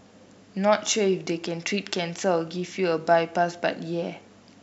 not sure if they can treat cancer or give you a bypass but yeah